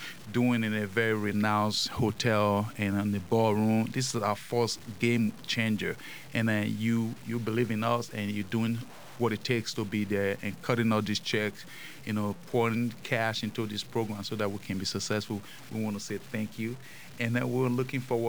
doing in a very renowned hotel and in the ballroom. This is our first game changer, and uh, you you believe in us and you're doing what it takes to be there and cutting out these checks, you know, pouring cash into this program so that we can be successful. We want to say thank you. And then we're looking forward